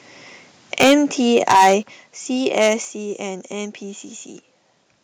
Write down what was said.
M T I C S C and N P C C